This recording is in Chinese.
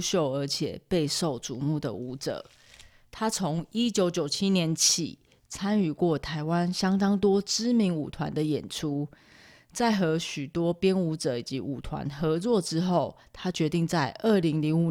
秀而且备受瞩目的舞者。他从一九九七年起参与过台湾相当多知名舞团的演出，在和许多编舞者以及舞团合作之后，他决定在二零零五